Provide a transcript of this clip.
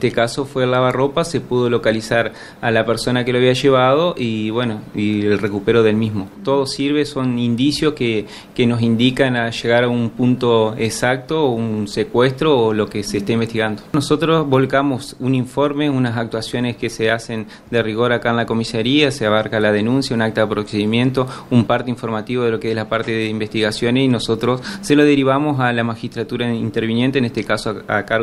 caso fue el lavarropa, se pudo localizar a la persona que lo había llevado y bueno, y el recupero del mismo. Todo sirve, son indicios que, nos indican a llegar a un punto exacto, un secuestro o lo que se esté investigando. Nosotros volcamos un informe, unas actuaciones que se hacen de rigor acá en la comisaría, se abarca la denuncia, un acta de procedimiento, un parte informativo de lo que es la parte de investigaciones y nosotros se lo derivamos a la magistratura interviniente, en este caso a cargo